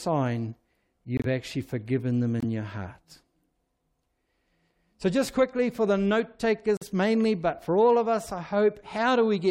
sign you've actually forgiven them in your heart. So, just quickly for the note takers mainly, but for all of us, I hope, how do we get